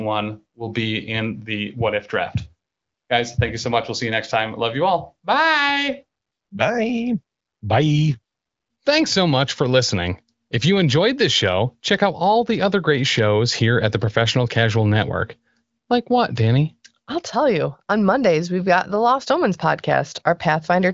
one, will be in the what if draft. Guys, thank you so much. We'll see you next time. Love you all. Bye. Bye. Bye. Thanks so much for listening. If you enjoyed this show, check out all the other great shows here at the Professional Casual Network. Like what, Danny? I'll tell you. On Mondays, we've got the Lost Omens podcast, our Pathfinder